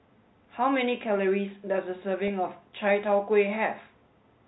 how many calories does a serving of Chai Tow Kway have